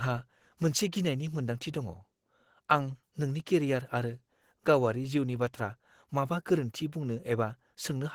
मोनसे गिनायनि मोनदांथि दङ, आं नोंनि केरियार आरो गावारि जिउनि बाथ्रा माबा गोरोन्थि बुंनो एबा सोंनो